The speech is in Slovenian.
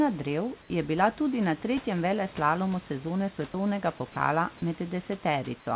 Drev je bila tudi na tretjem veleslalomu sezone svetovnega pokala med deseterico.